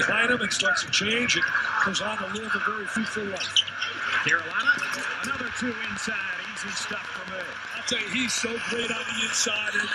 behind him and starts to change and goes on to live a very fruitful life. Carolina, another two inside. Easy stuff for me. I'll tell you, he's so great on the inside and